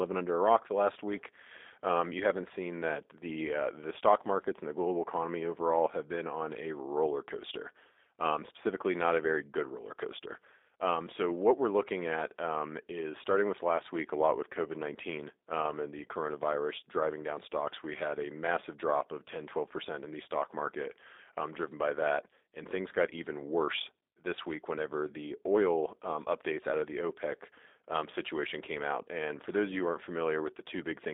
living under a rock the last week, um, you haven't seen that the uh, the stock markets and the global economy overall have been on a roller coaster. Um, specifically, not a very good roller coaster. Um, so what we're looking at um, is starting with last week a lot with COVID 19 um, and the coronavirus driving down stocks. We had a massive drop of 10, 12% in the stock market um, driven by that and things got even worse this week whenever the oil um, updates out of the OPEC um, situation came out. And for those of you who aren't familiar with the two big things